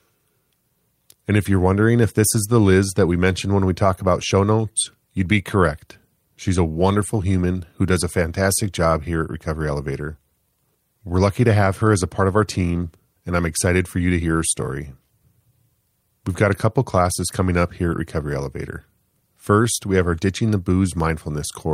And if you're wondering if this is the Liz that we mentioned when we talk about show notes, you'd be correct. She's a wonderful human who does a fantastic job here at Recovery Elevator. We're lucky to have her as a part of our team, and I'm excited for you to hear her story. We've got a couple classes coming up here at Recovery Elevator. First, we have our Ditching the Booze Mindfulness